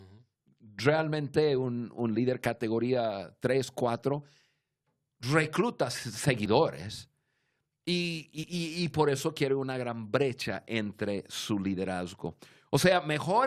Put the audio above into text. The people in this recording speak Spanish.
Realmente un, líder categoría 3, 4 recluta seguidores y, y, por eso quiere una gran brecha entre su liderazgo. O sea, mejoras